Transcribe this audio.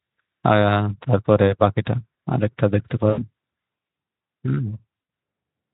আহ, তারপরে বাকিটা আরেকটা দেখতে পারো হুম।